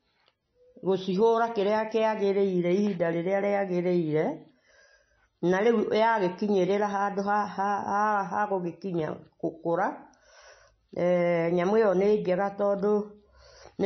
gũcihũra kĩrĩa kĩagĩrĩire ihĩnda rĩrĩa rĩagĩrĩire na rĩũ yagĩkĩnyĩrĩrĩra handũ ha ha gũgĩkinya gũkũra eh nyamũ ĩyo nĩ njega tondũ